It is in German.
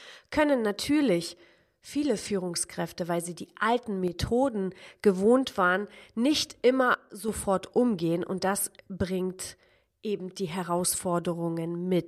können natürlich viele Führungskräfte, weil sie die alten Methoden gewohnt waren, nicht immer sofort umgehen und das bringt eben die Herausforderungen mit